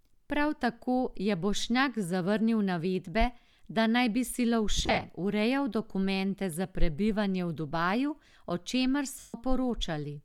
Prav tako je Bošnjak zavrnil navedbe, da naj bi si Lovše urejal dokumente za prebivanje v Dubaju, o čemer smo poročali.